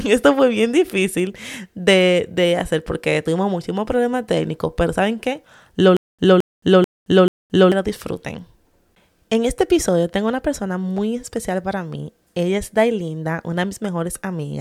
esto fue bien difícil de, de hacer porque tuvimos muchísimos problemas técnicos, pero ¿saben qué? Lo lo disfruten. En este episodio tengo una persona muy especial para mí ella es Dailinda, una de mis mejores amigas.